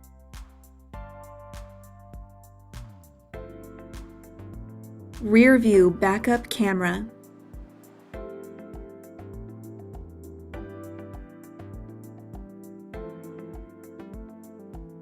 Rear view backup camera.